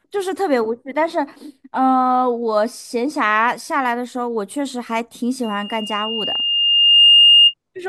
就是特别无趣。但是，呃，我闲暇下来的时候，我确实还挺喜欢干家务的。就是